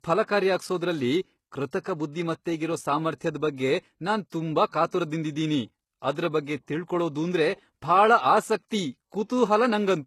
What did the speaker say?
ಫಲಕಾರಿಯಾಗ್ಸೋದ್ರಲ್ಲಿ ಕೃತಕ ಬುದ್ಧಿಮತ್ತೆಗಿರೋ ಸಾಮರ್ಥ್ಯದ್ ಬಗ್ಗೆ ನಾನ್ ತುಂಬಾ ಕಾತುರದಿಂದಿದೀನಿ. ಅದ್ರ ಬಗ್ಗೆ ತಿಳ್ಕೊಳೊದೂಂದ್ರೆ ಭಾಳ ಆಸಕ್ತಿ, ಕುತೂಹಲ ನಂಗಂತೂ!